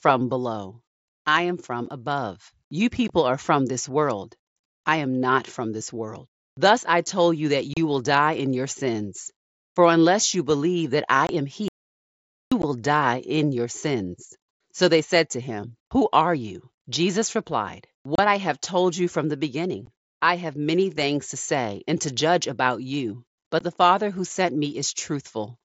from below. I am from above. You people are from this world. I am not from this world. Thus I told you that you will die in your sins. For unless you believe that I am He, will die in your sins. So they said to him, Who are you? Jesus replied, What I have told you from the beginning. I have many things to say and to judge about you, but the Father who sent me is truthful.